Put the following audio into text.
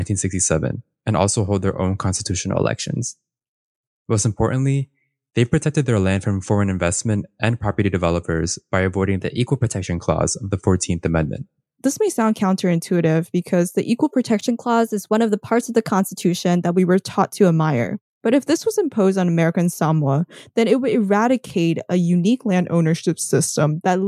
1967 and also hold their own constitutional elections. Most importantly, they protected their land from foreign investment and property developers by avoiding the Equal Protection Clause of the 14th Amendment. This may sound counterintuitive because the Equal Protection Clause is one of the parts of the Constitution that we were taught to admire. But if this was imposed on American Samoa, then it would eradicate a unique land ownership system that